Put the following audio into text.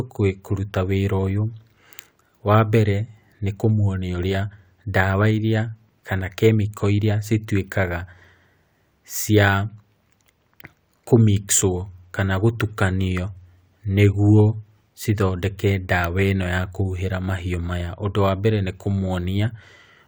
kũruta wĩra ũyũ, wambere, nĩ kũmuonia ndawa iria, kana chemical iria cituĩkaga cia kũ mix -ũo, kana gũtukanio nĩguo cithondeke ndawa ĩno ya kũhuhĩra mahiũ maya. Ũndũ wambere nĩkũmuonia,